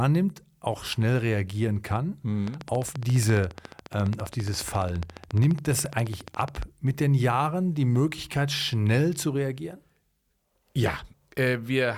wahrnimmt, auch schnell reagieren kann mhm. auf diese ähm, auf dieses Fallen. Nimmt das eigentlich ab mit den Jahren, die Möglichkeit, schnell zu reagieren? Ja, äh, wir